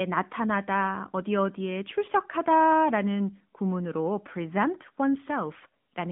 나타나다, 어디 어디에 출석하다라는 구문으로 present oneself 라는